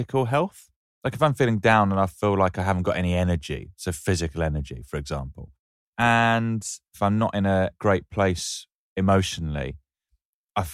physical health. Like if I'm feeling down and I feel like I haven't got any energy, so physical energy, for example, and if I'm not in a great place emotionally, I